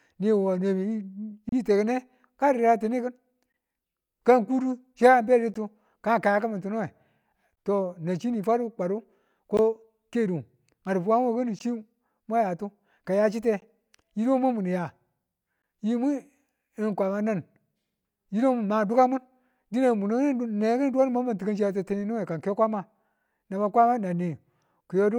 niwu anwebu yi tekine kakatikan tini kin. Kudu chika bekimin detuka kaya tinuwe tonan shi ni fwadu kwadu ko kedu ngadu fuwanku we chi ma yatu kamu ya chite yiduwe mwimuya yimwi kwamanin dine munanewe kini dakandu mwan man tikanti chi a titinin duwe kake kwama naba kwama nan ni kiyodu.